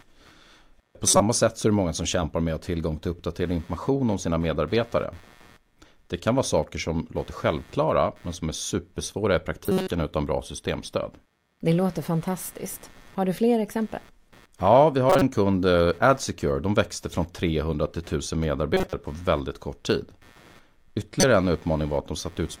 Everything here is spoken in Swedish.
På samma sätt så är det många som kämpar med att ha tillgång till uppdaterad information om sina medarbetare. Det kan vara saker som låter självklara men som är supersvåra i praktiken utan bra systemstöd. Det låter fantastiskt. Har du fler exempel? Ja, vi har en kund, eh, AdSecure, de växte från 300 till 1000 medarbetare på väldigt kort tid. Ytterligare en utmaning var att de satt utspridda